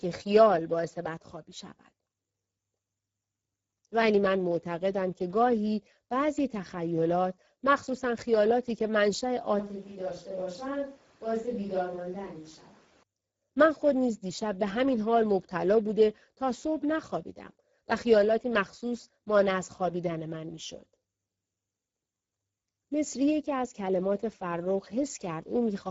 خیال باعث بدخوابی شود. ولی من معتقدم که گاهی بعضی تخیلات مخصوصا خیالاتی که منشأ عاطفی داشته باشند باعث بیدار ماندن می من خود نیز دیشب به همین حال مبتلا بوده تا صبح نخوابیدم و خیالاتی مخصوص مانع از خوابیدن من میشد. مصریه که از کلمات فرخ حس کرد او